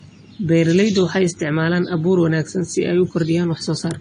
Beeraleydu waxay isticmaalaan abuur wanaagsan si ay u kordhiyaan wax-soo-saarka.